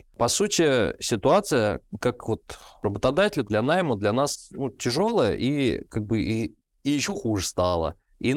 По сути, ситуация, как вот работодатель для найма, для нас, ну, тяжелая и, как бы, и, и еще хуже стала. И